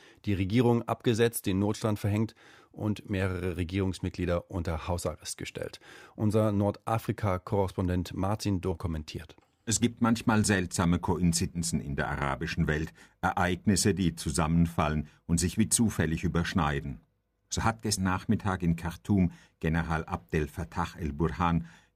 die Regierung abgesetzt, den Notstand verhängt und mehrere Regierungsmitglieder unter Hausarrest gestellt. Unser Nordafrika-Korrespondent Martin Dohm kommentiert. Es gibt manchmal seltsame Koinzidenzen in der arabischen Welt, Ereignisse, die zusammenfallen und sich wie zufällig überschneiden. So hat gestern Nachmittag in Khartoum General Abdel Fattah el-Burhan